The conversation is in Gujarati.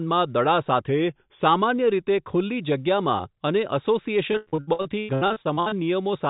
મેદાનમાં દડા સાથે, સામાન્ય રીતે ખુલ્લી જગ્યામાં અને અસોસિએશન ફૂટબૉલથી ઘણા સમાન નિયમો